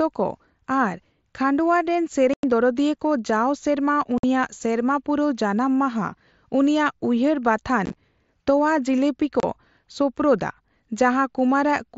ᱠᱚ ᱟᱨ ᱠᱷᱟᱸᱰᱳᱣᱟᱨ ᱨᱮᱱ ᱥᱮᱨᱮᱧ ᱫᱚᱨᱚᱫᱤᱭᱟᱹ ᱠᱚ ᱡᱟᱣ ᱥᱮᱨᱢᱟ ᱩᱱᱤᱭᱟᱜ ᱥᱮᱨᱢᱟ ᱯᱩᱨᱟᱣ ᱡᱟᱱᱟᱢ ᱢᱟᱦᱟ ᱩᱱᱤᱭᱟᱜ ᱩᱭᱦᱟᱹᱨ ᱵᱟᱛᱷᱟᱱ ᱨᱮ ' ᱛᱚᱣᱟ ᱡᱤᱞᱟᱹᱯᱤ' ᱠᱚ ᱥᱳᱯᱨᱳᱫᱼᱟ, ᱡᱟᱸᱦᱟ ᱠᱩᱢᱟᱨᱼᱟᱜ